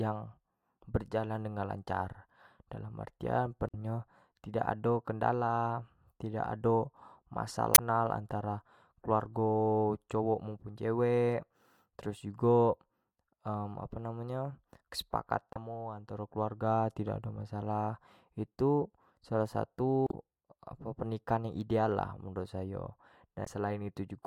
yang berjalan dengan lancar, dalam artian pernikahan nyo dak ado kendala. tidak do masalah internal antaro keluargo cowok maupun cewek, terus jugo apo namo nyo kesepakatan bersamo antar kelaurga dak do masalah, itu salah satu pernikahan yang ideal lah menurut sayo, dan selain itu